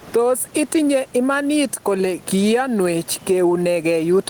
tos itinye imanit kole kiyanwech keunegei yutok